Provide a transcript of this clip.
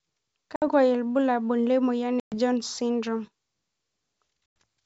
Kakwa ibulabul le moyian Jones syndrome?